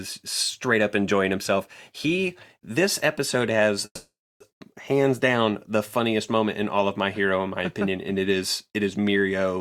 straight up enjoying himself. He this episode has hands down the funniest moment in all of my hero, in my opinion, and it is it is Mirio